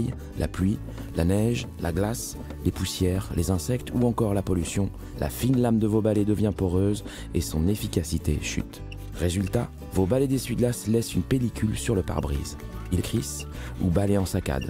la pluie, la neige, la glace, les poussières, les insectes ou encore la pollution, la fine lame de vos balais devient poreuse et son efficacité chute. Résultat, vos balais d'essuie-glace laissent une pellicule sur le pare-brise. Ils crissent ou balayent en saccade,